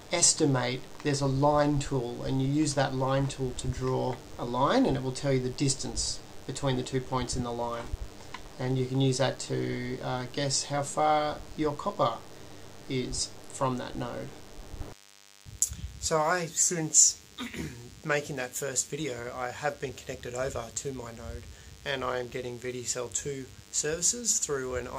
estimate, there's a line tool, and you use that line tool to draw a line, and it will tell you the distance between the two points in the line. And you can use that to uh, guess how far your copper is from that node. So I, since making that first video, I have been connected over to my node and I am getting vdsl 2 services through an